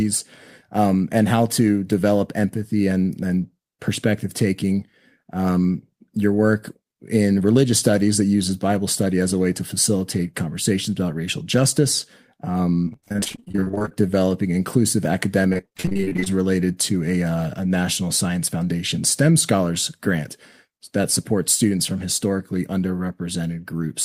um, and how to develop empathy and, and perspective taking. Um, your work in religious studies that uses Bible study as a way to facilitate conversations about racial justice um, and your work developing inclusive academic communities related to a, uh, a National Science Foundation STEM Scholars Grant that supports students from historically underrepresented groups.